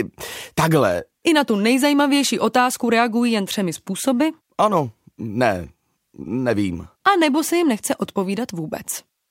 takhle. I na tu nejzajímavější otázku reagují jen třemi způsoby. Ano, ne, nevím. A nebo se jim nechce odpovídat vůbec.